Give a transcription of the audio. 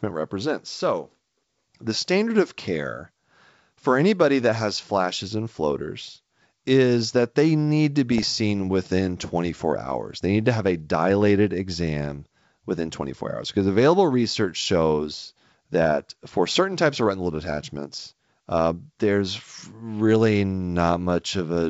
represents. So the standard of care for anybody that has flashes and floaters is that they need to be seen within 24 hours. They need to have a dilated exam within 24 hours because available research shows that for certain types of retinal detachments, uh, there's really not much of a